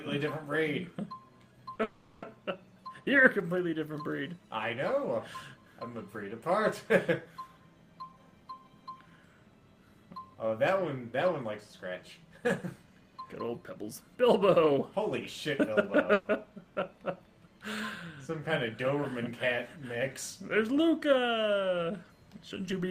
different breed. You're a completely different breed. I know. I'm a breed apart. oh, that one. That one likes to scratch. Good old Pebbles. Bilbo! Holy shit, Bilbo. Some kind of Doberman cat mix. There's Luca! Shouldn't you be